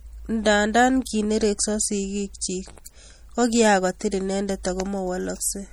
nda kinereksot sigik chich, kiakutil inendet aku mawolei